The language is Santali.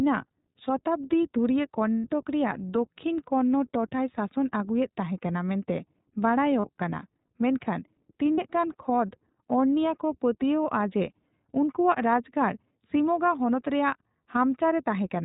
ᱛᱤᱱᱟᱹᱜ ᱥᱚᱛᱟᱵᱽᱫᱤ ᱫᱷᱩᱨᱤᱭᱟᱹ ᱠᱚᱨᱱᱟᱴᱚᱠ ᱨᱮᱭᱟᱜ ᱫᱚᱠᱠᱷᱤᱱ ᱠᱚᱱᱱᱚᱲ ᱴᱚᱴᱷᱟᱭ ᱥᱟᱥᱚᱱ ᱟᱹᱜᱩᱭᱮᱫ ᱛᱟᱸᱦᱮ ᱠᱟᱱᱟ ᱢᱮᱱᱛᱮ ᱵᱟᱲᱟᱭ ᱚᱜ ᱠᱟᱱᱟ, ᱢᱮᱱᱠᱷᱟᱱ ᱛᱤᱱᱟᱹᱜ ᱜᱟᱱ ᱠᱷᱚᱸᱫᱽᱚᱨᱱᱤᱭᱟᱹ ᱠᱚ ᱯᱟᱹᱛᱭᱟᱹᱣᱚᱜᱼᱟ ᱡᱮ ᱩᱱᱠᱩᱣᱟᱜ ᱨᱟᱡᱽᱜᱟᱲ ᱥᱤᱢᱳᱜᱟ ᱦᱚᱱᱚᱛ ᱨᱮᱭᱟᱜ ᱦᱟᱢᱪᱟ ᱨᱮ ᱛᱟᱸᱦᱮ ᱠᱟᱱᱟ